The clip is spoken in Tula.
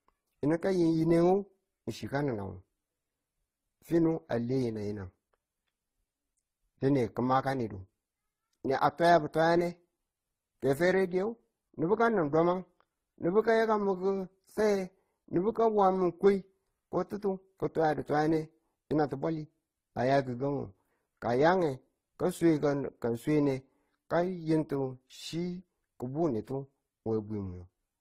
yinu ka yin yineng chi ka ni̱n nang finu a le yinang yinang dine ki̱ makanidu ni a twayabu twayane ye fere diyen nubu ka ni̱n dumang nubu ka ya kan muku saye nubu ka mwa mun koi ko ti̱ttu ki̱ twayadu twayene yineng ti̱bwali aya gi̱gang ka a ya nge ga swe ga ka swe ne, ka yinti chi ki̱ bunutu a bwi nu.